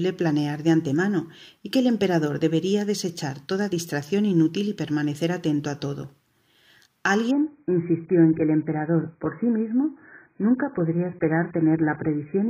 planear de antemano y que el emperador debería desechar toda distracción inútil y permanecer atento a todo. Alguien insistió en que el emperador, por sí mismo, nunca podría esperar tener la previsión